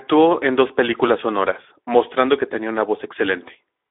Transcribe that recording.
actuó en dos películas sonoras, mostrando que tenía una voz excelente.